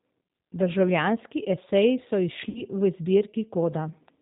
Državljanski eseji so izšli v zbirki Koda.